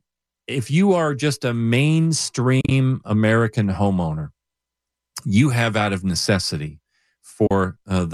if you are just a mainstream American homeowner, you have out of necessity for uh,